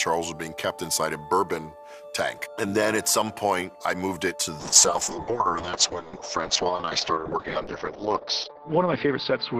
Charles was being kept inside a bourbon tank. And then at some point, I moved it to the south of the border, and that's when Francois and I started working on different looks. One of my favorite sets